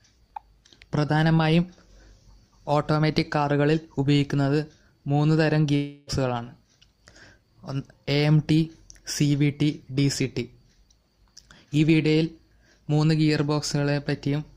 പ്രധാനമായും ഓട്ടോമാറ്റിക് കാറുകളിൽ ഉപയോഗിക്കുന്നത് മൂന്ന് തരം ബോക്സുകളാണ് A M T C V T D C T ഈ വീഡിയോയിൽ മൂന്ന് ഗിയർ ബോക്സുകളെ പറ്റിയും